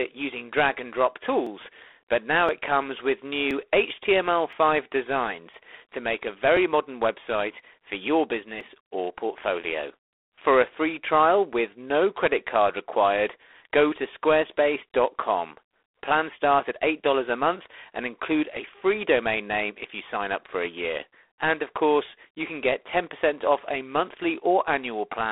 it using drag and drop tools, but now it comes with new HTML5 designs to make a very modern website for your business or portfolio. For a free trial with no credit card required, go to squarespace.com. Plans start at $8 a month and include a free domain name if you sign up for a year. And of course, you can get 10% off a monthly or annual plan